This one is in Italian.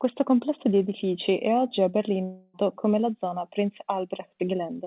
Questo complesso di edifici è oggi a Berlino noto come la zona „Prinz-Albrecht-Gelände“.